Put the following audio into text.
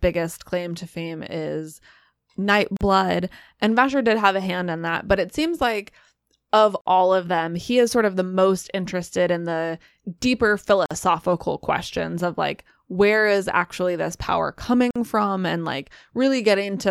biggest claim to fame is Nightblood, and Vasher did have a hand in that, but it seems like of all of them, he is sort of the most interested in the deeper philosophical questions of like where is actually this power coming from and like really get into